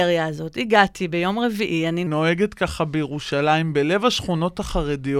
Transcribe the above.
הזאת. הגעתי ביום רביעי, אני נוהגת ככה בירושלים, בלב השכונות החרדיות,